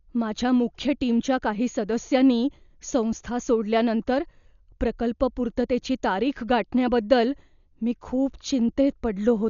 माझ्या मुख्य टीमच्या काही सदस्यांनी संस्था सोडल्यानंतर प्रकल्प पूर्ततेची तारीख गाठण्याबद्दल मी खूप चिंतेत पडलो